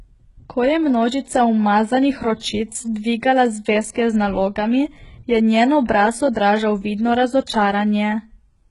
Ko je množica umazanih ročic dvigala zvezke z nalogami, je njen obraz odražal vidno razočaranje.